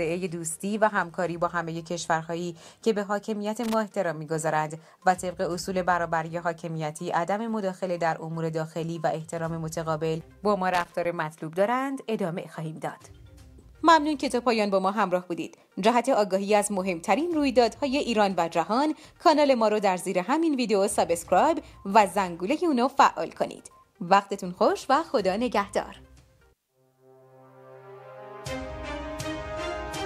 دوستی و همکاری با همه کشورهایی که به حاکمیت ما احترام میگذارند و طبق اصول برابری حاکمیتی عدم مداخله در امور داخلی و احترام متقابل با ما رفتار مطلوب دارند ادامه خواهیم داد ممنون که تا پایان با ما همراه بودید. جهت آگاهی از مهمترین رویدادهای ایران و جهان، کانال ما رو در زیر همین ویدیو سابسکرایب و زنگوله اونو فعال کنید. وقتتون خوش و خدا نگهدار.